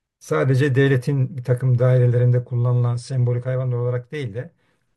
sadece devletin bir takım dairelerinde kullanılan sembolik hayvanlar olarak değil de